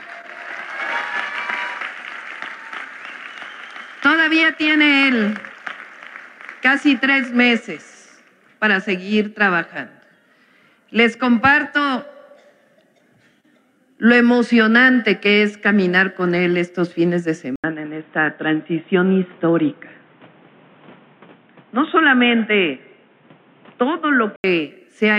Todavía tiene él casi tres meses para seguir trabajando. Les comparto lo emocionante que es caminar con Él estos fines de semana en esta transición histórica. No solamente todo lo que se ha